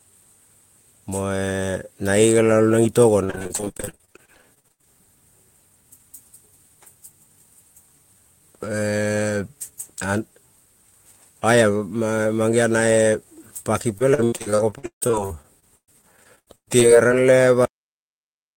nono ne la lonen itogo nanen gompel e anto, mange on na papi pelen mute ka gopel itogo mute gerel